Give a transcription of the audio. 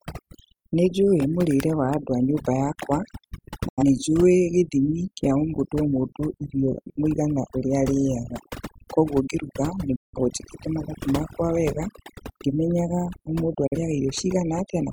Nĩ njũĩ mũrĩre wa andũ a nyũmba yakwa, na nĩ njũĩ gĩthimi kĩa o mũndũ o mũndũ irio mũigana ũrĩa arĩaga. Koguo ngĩruga nĩ ngoragwo njĩkĩte mathabu makwa wega, ngĩmenyaga o mũndũ arĩaga irio cigana atĩa na